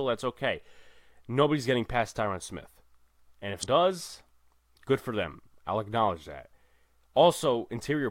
that's okay. Nobody's getting past Tyron Smith. And if does, good for them. I'll acknowledge that. Also, interior